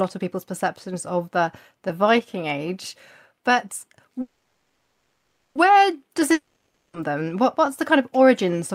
lot of people's perceptions of the the Viking Age. But where does then? What what's the kind of origins